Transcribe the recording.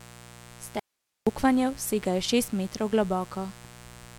Stebla lokvanjev segajo šest metrov globoko.